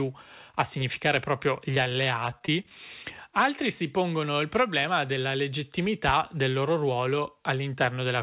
a significare proprio gli alleati, altri si pongono il problema della legittimità del loro ruolo all'interno della